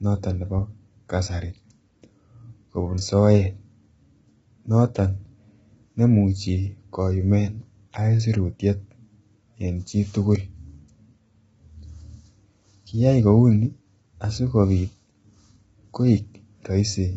kasari kobun soet noton nemuche koyumen aisurutiet en chitugul. Kiyay kouni asikopit koik roisi